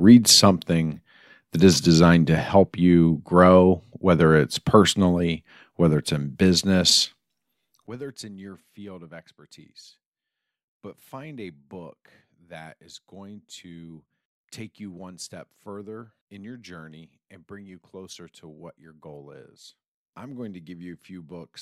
Read something that is designed to help you grow, whether it's personally, whether it's in business, whether it's in your field of expertise. But find a book that is going to take you one step further in your journey and bring you closer to what your goal is. I'm going to give you a few books